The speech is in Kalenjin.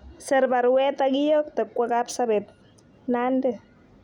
Ser baruet akiyokte kwa Kapsabet, Nandi